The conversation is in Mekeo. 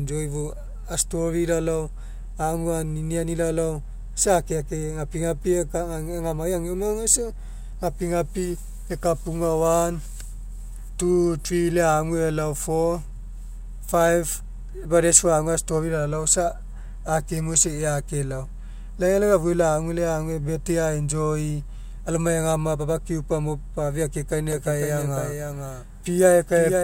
a'enjoy a'story lao lao agu aniniani lalao isa akeake gapigapi kapa gamai ageoma isa gapigapi ekapuga one two three ague elao four five brothers fou ague a'story laolao isa agemue isa ea akelao lai lau afia lague lai ague birthday a'enjoy alomai egama barbeque gamo pafi ake kainai ekae eaga pia ekae